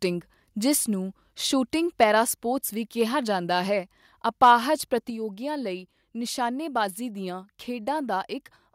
ਜਿਸ ਨੂੰ shooting para sports ਵੀ ਕਿਹਾ ਜਾਂਦਾ ਹੈ, ਅਪਾਹਜ ਪ੍ਰਤੀਯੋਗੀਆਂ ਲਈ ਨਿਸ਼ਾਨੇਬਾਜ਼ੀ ਦੀਆਂ ਖੇਡਾਂ ਦਾ ਇੱਕ